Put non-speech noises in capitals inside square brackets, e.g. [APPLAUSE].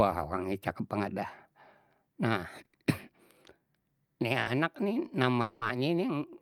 wah orangnye cakep banget dah. Nah [NOISE] ni anak ni namanye ni